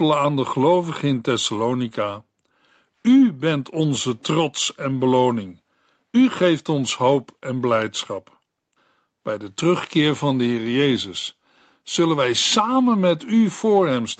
aan de gelovigen in Thessalonica: U bent onze trots en beloning. U geeft ons hoop en blijdschap. Bij de terugkeer van de Heer Jezus zullen wij samen met u voor hem